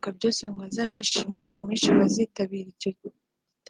byose ngo azashimishe abazitabira icyo gitaramo